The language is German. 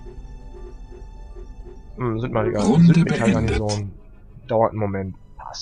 Hm, sind mal egal. Runde sind So Dauert einen Moment. Passt.